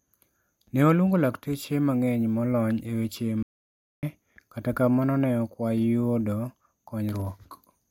Ne waluongo lakteche mang'eny molony e weche kata kamano neok wayuodo konyruok